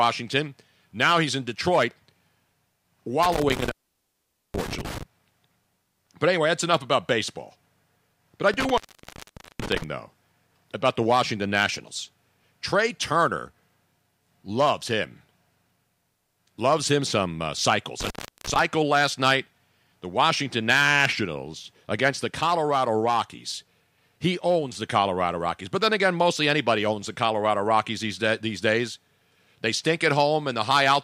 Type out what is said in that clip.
Washington. Now he's in Detroit wallowing But anyway, that's enough about baseball. But I though, about the Washington Nationals. Trea Turner loves him. Loves him some uh, cycles. cycle last night, the Washington Nationals against the Colorado Rockies. He owns the Colorado Rockies. But then again, mostly anybody owns the Colorado Rockies these, de- these days. They stink at home and the high